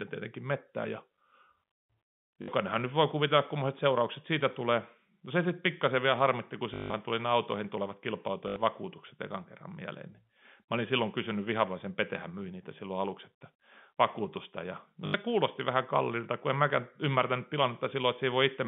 tietenkin mettää ja jokainenhan nyt voi kuvitella, kummoiset seuraukset siitä tulee – No se sitten pikkasen vielä harmitti, kun silloinhan tuli ne autoihin tulevat kilpautojen vakuutukset ekan kerran mieleen. mä olin silloin kysynyt vihavaisen Petehän myy niitä silloin aluksi, että vakuutusta. Ja, no kuulosti vähän kalliilta, kun en mäkään ymmärtänyt tilannetta silloin, että siinä voi itse